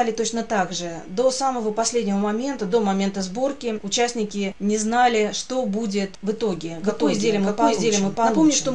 точно так же. До самого последнего момента, до момента сборки, участники не знали, что будет в итоге, какое изделие мы получим. Напомню, что